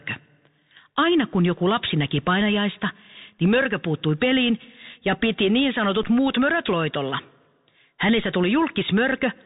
Aina kun joku lapsi näki painajaista, niin mörkö puuttui peliin ja piti niin sanotut muut möröt loitolla. Hänestä tuli julkis mörkö,